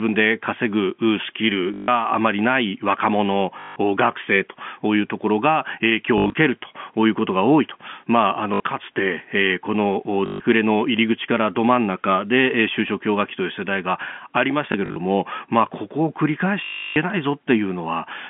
分で稼ぐスキルがあまりない若者、学生というところが影響を受けるということが多いと。まあ、あの、かつて、えー、このフレの入り口からど真ん中で、就職氷河期という世代がありましたけれども、まあ、ここを繰り返しけないぞっていうのは、